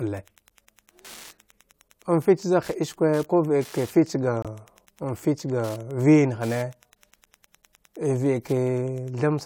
ɓale, anifich zagh ha’ iske ku va ikee am fich ga am fich ga viyin hne a va’ikee tham